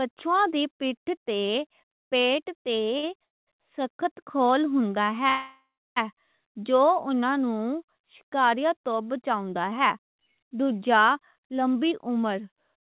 کچھواں دی پٹھ تے، پیٹ تے سخت کھول ہے جو انہاں نوں شکاریوں توں بچاؤندا ہے۔ دوجا، لمبی عمر۔